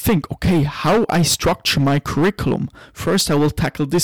think okay, how I structure my curriculum. First, I will tackle this